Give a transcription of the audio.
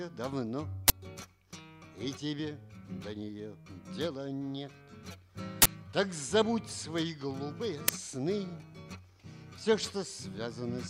давно, И тебе до нее дела нет. Так забудь свои голубые сны, Все, что связано